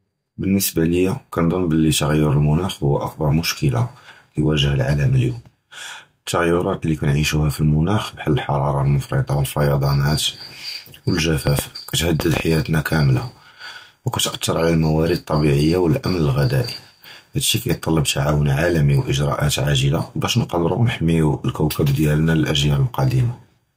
בֶּנְסְבַּא לִיָא כּנְצַנּ בְּלִי תְּغַיְּר הַמְּנָאח הוּוּ אַקְּבַּר מְשְקְּלָה כִּיַּאוּגְ'ה הָעָלַם לִיוּם, הַתַּغְיְּרַאת לִי כּנְעַיִשּׁוּהּוּם פִי הַמְּנָאח בְּחָאל הַחַרַארָה הַמֻּפְרַטָה וְהַפַיְדָאנַאת וְהַגָּ'פָאפ כִּתְהַדֵּד חַיַּאתְנָא כָּאמְלָה, וְכִתְאַתִּיר עַל הַמָּרוּאָד הַטִּבְעִיִּים וְהַאַמְּן הַגִּ'זָאאִי, הַדָּא שִׁי כִּיַּתְטַלַּב תְּעַאוּנ עָלַמִי וְאִגְ'רָאוּآت עַאג'לָה בַּשּׁ נְקַדְּרוּ נְחַמּוּ לַכּוּכַּב דִיָּאלְנָא לְאַג'יַאל הַקָּאדִמִין.